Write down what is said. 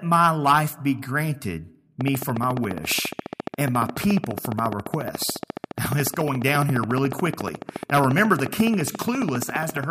my life be granted me for my wish and my people for my request. Now it's going down here really quickly. Now remember, the king is clueless as to her